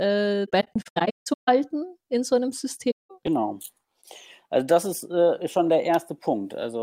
äh, Betten frei zu halten in so einem System. Genau. Also das ist äh, schon der erste Punkt. Also